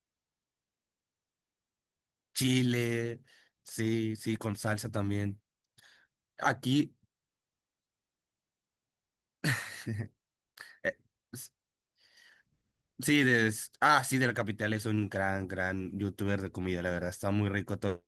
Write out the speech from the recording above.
chile, sí, sí, con salsa también. Aquí, eh, Sí, de, ah, sí, de la capital es un gran, gran youtuber de comida, la verdad. Está muy rico todo